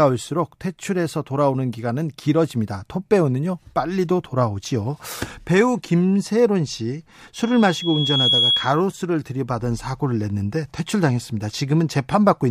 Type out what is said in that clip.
가까울수록 퇴출해서 돌아오는 기간은 길어집니다. 톱배우는요, 빨리도 돌아오지요. 배우 김세론 씨, 술을 마시고 운전하다가 가로수를 들이받은 사고 사고를 냈는데 퇴출당했습니다. 지금은 재판받고